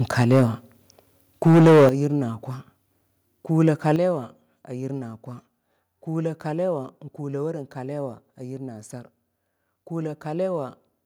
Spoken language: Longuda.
kaliwakule kmalawa yir na kwa kule kaliwo a yirwu kaliwa yir na kwa kule kaliwa yir na sar kule lakiwa